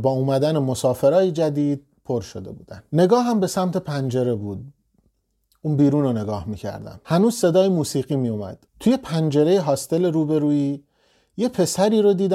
با اومدن مسافرای جدید پر شده بودن نگاه هم به سمت پنجره بود اون بیرون رو نگاه میکردم هنوز صدای موسیقی میومد توی پنجره هاستل روبرویی یه پسری رو